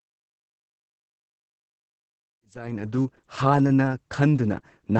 ꯇꯦꯝꯄ꯭ꯂꯦꯠꯁꯤꯡꯅ ꯅꯍꯥꯛꯀꯤꯗꯃꯛꯇ ꯗꯤꯖꯥꯏꯟ ꯑꯗꯨ ꯍꯥꯟꯅꯅ ꯈꯟꯗꯨꯅ